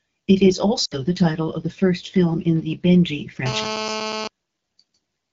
It is also the title of the first film in the "Benji" franchise.